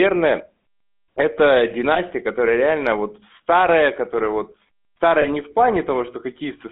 наверное, это династия, которая реально вот старая, которая вот старая не в плане того, что хоккеисты